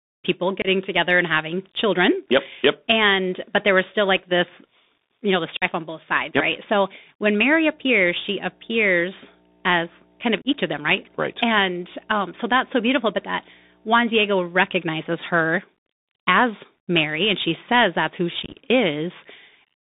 people getting together and having children. Yep. Yep. And but there was still like this, you know, the strife on both sides, yep. right? So when Mary appears, she appears as kind of each of them, right? Right. And um, so that's so beautiful. But that Juan Diego recognizes her as Mary, and she says that's who she is.